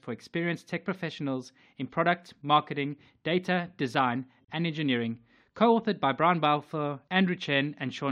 for experienced tech professionals in product, marketing, data, design, and engineering, co authored by Brian Balfour, Andrew Chen, and Sean